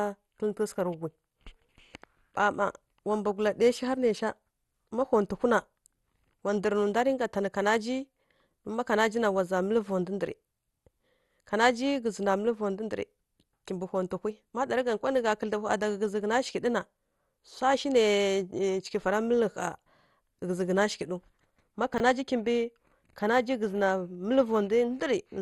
kǝntǝghǝ sǝgha rǝ ghui ƙha ma wa mbwagula ɗai shi har naisha ma kontǝhu na wa ndǝrǝ nǝ ndwa dinga ta nǝ kanaji, ma kanaji na wa za mǝlǝ vaw ndu ndǝrǝ, kanaji ghǝzǝ na mǝlǝ vondu ndǝrǝ kimbǝ kontǝhwi, ma ɗarǝ gha na nkwai nǝ gha ƙhǝdlǝɓǝ ƙha daga ghǝzǝ ghǝna shighǝɗǝ na swa shi nai cighǝfara mǝlǝ kha ghǝzǝ ghǝna shighǝɗǝw ma kanaji kimbǝ, kanaji ghǝzǝ na mǝlǝ vondwi ndǝrǝ nǝ